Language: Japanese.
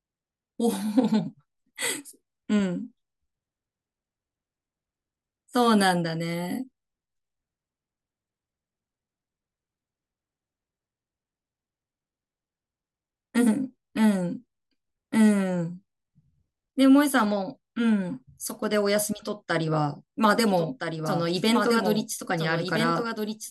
おおうん。そうなんだね。うん、うん、うん。で、萌さんも、うん、そこでお休み取ったりは、まあでも、そのイベントが土日とかにあるから、